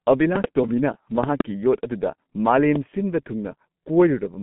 ꯑꯕꯤꯂꯥꯁ ꯇꯣꯃꯤꯅ ꯃꯍꯥꯛꯀꯤ ꯌꯣꯠ ꯑꯗꯨꯗ ꯃꯥꯂꯦꯝ ꯁꯤꯟꯕ ꯊꯨꯡꯅ ꯀꯣꯏꯔꯨꯔꯕ